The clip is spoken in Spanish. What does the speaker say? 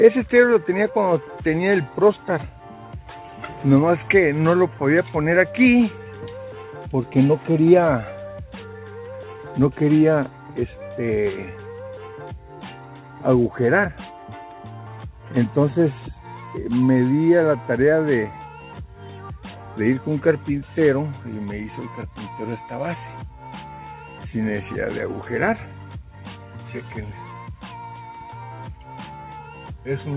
Ese estéreo lo tenía cuando tenía el Prostar. Nomás que no lo podía poner aquí porque no quería no quería este agujerar. Entonces eh, me di a la tarea de, de ir con un carpintero y me hizo el carpintero esta base sin necesidad de agujerar. Chequenle. Es un